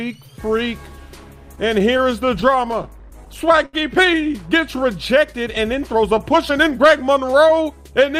freak. And here is the drama. Swaggy P gets rejected and then throws a push and then Greg Monroe and